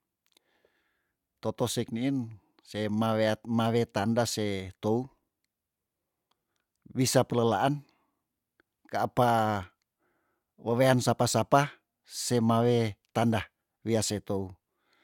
totosik niin se maweat mawe tanda se tou wisa pelelaan ka apa wewean sapa sapa se mawe tanda wia se tou